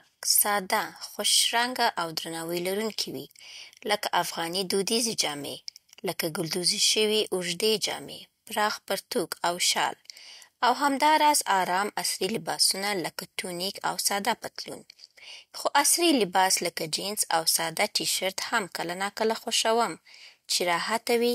ساده، خوښ‌رنګه او درناوی لرونکي وي. لکه افغاني دودیزې جامې لکه ګلدوزي شوې اوږدې جامې، پراخ پرتوګ، او شال، او همداراز ارام عصري لباسونه لکه ټونیک او ساده پتلون. خو عصري لباس لکه جینز او ساده ټي‌شرت هم کله ناکله خوښوم، چې راحت وي